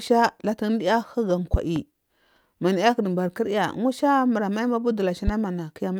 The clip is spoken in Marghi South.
musha latu duya ahuga kwayi miyakur barkurya musha mura mai abudul shina kuya mai